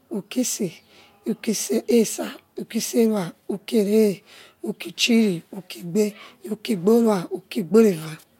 uki ise uki esa uki iserua uki ere uki chiri uki igbe uki igborua uki igbereva.